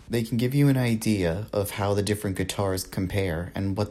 They can give you an idea of how the different guitars compare and what they'll